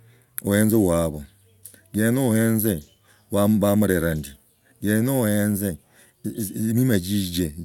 oenze obwa, kenya obenze bamurera ndi kenyaa ohenze mirma chichie